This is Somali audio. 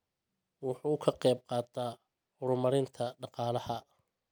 wuxuu ka qayb qaataa horumarinta dhaqaalaha.